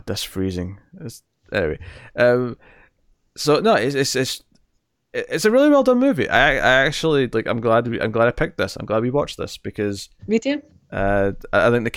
that's freezing. It's, anyway, um, so no, it's, it's it's it's a really well done movie. I I actually like. I'm glad we, I'm glad I picked this. I'm glad we watched this because me too. Uh, I think the